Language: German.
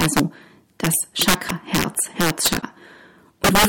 also das Chakra, Herz, Herzchakra. Und wofür